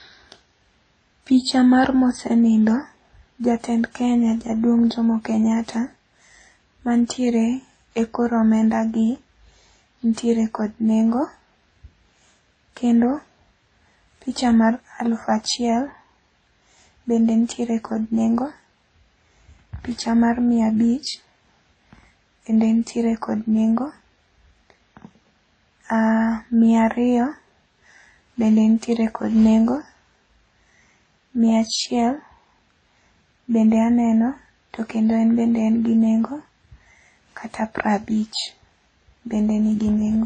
Picha mar mosenindo, jatend Kenya Jaduong' Jomo Kenyatta, mantiere e kor omenda gi nitiere kod nengo. Kendo picha mar aluf achiel bende nitiere kod nengo. Picha mar mia abich bende nitiere kod nengo. Mia ariyo bende nitiere kod nengo. Miachiel bende aneno to kendo en bende en gi nengo kata piero abich bende nigi nengo.